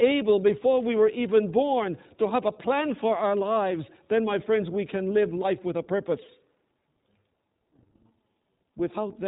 able, before we were even born, to have a plan for our lives, then, my friends, we can live life with a purpose. Without